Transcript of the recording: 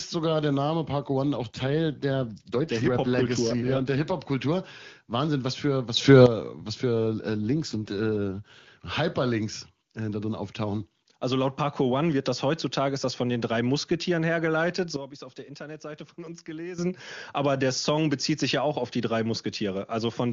sogar der Name Paco One auch Teil der Deutsch-Rap-Legacy und der Hip-Hop-Kultur. Wahnsinn, was für, was für, was für äh, Links und äh, Hyperlinks äh, da drin auftauchen. Also laut Paco One wird das heutzutage ist das von den drei Musketieren hergeleitet. So habe ich es auf der Internetseite von uns gelesen. Aber der Song bezieht sich ja auch auf die drei Musketiere. Also von